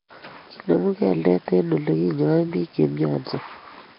Kiinemu keldet eng ole kinyoen biik chepnyansot